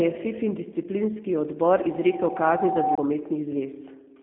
je Fifin disciplinski odbor izrekel kazni za nogometnih zvez.